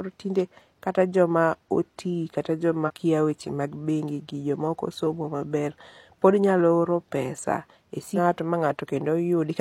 koro tinde kata joma oti kata joma okia weche mag bengi, jo moko somo maber pod nyalo oro pesa e ng'ato ma ng'ato kendo yudi